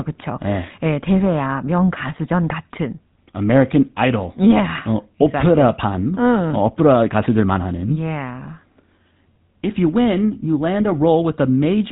그쵸. 예. 예, 대회야 명가수전 같은. American Idol. Yeah. 어, exactly. 오페라 반. 응. 어, 오페라 가수들만 하는. Yeah. If you win, you land a role with a major